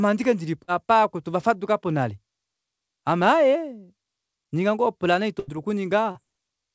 ameendike ndilipo aapa vakwetu ovafadukapo nale ame aaye ninga ngoo oplan ei todulu okuninga